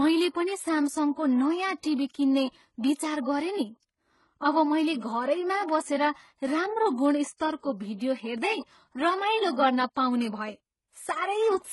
मैले पनि सामसङको नयाँ टिभी किन्ने विचार गरेँ नि। अब मैले घरैमा बसेर राम्रो गुणस्तरको भिडियो हेर्दै रमाइलो गर्न पाउने भएँ। साह्रै